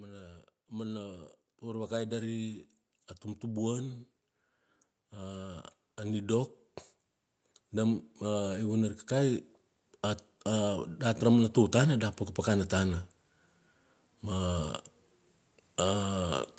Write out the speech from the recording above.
mana, mana varvakai dari, a tumtumbuan, a nidok, nam vana rikai, dat ra mana tutana da pakapakana tana. Ma